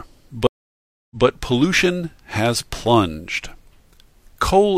But pollution has plunged. Coal